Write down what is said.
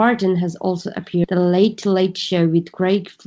Burton has also appeared "The Late Late Show with Craig